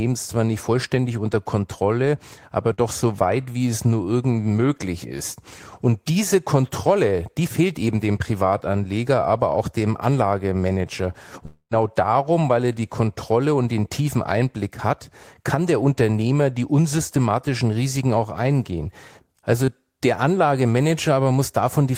zwar nicht vollständig unter Kontrolle, aber doch so weit, wie es nur irgend möglich ist. Und diese Kontrolle, die fehlt eben dem Privatanleger, aber auch dem Anlagemanager. genau darum, weil er die Kontrolle und den tiefen Einblick hat, kann der Unternehmer die unsystematischen Risiken auch eingehen. Also der Anlagemanager aber muss davon die